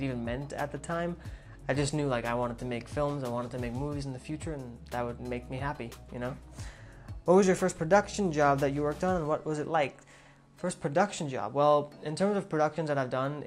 even meant at the time, I just knew like I wanted to make films, I wanted to make movies in the future, and that would make me happy, you know? What was your first production job that you worked on, and what was it like? First production job. Well, in terms of productions that I've done,